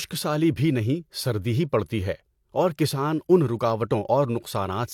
خشک سالی بھی نہیں سردی ہی پڑتی ہے اور کسان ان رکاوٹوں اور نقصانات